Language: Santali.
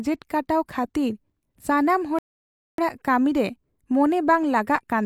ᱵᱟᱡᱮᱴ ᱠᱟᱴᱟᱣ ᱠᱷᱟᱹᱛᱤᱨ ᱥᱟᱱᱟᱢ ᱦᱚᱲᱟᱜ ᱠᱟᱹᱢᱤᱨᱮ ᱢᱚᱱᱮ ᱵᱟᱝ ᱞᱟᱜᱟᱜ ᱠᱟᱱ